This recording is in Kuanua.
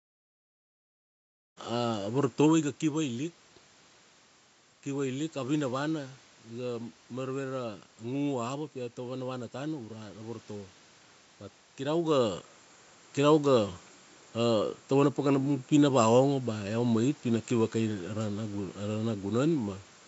A dovatina a vartovo iga ki vailik. Ki vailik. A vinavana, iga marave ra ngungu hour pi aveta vanavana tan ura ra vartovo. But, kir iau ga, kir iau ga tavana pakana bung pi na vaongo ba iau mait pina ki vakai ara nagu, ara naguan ma,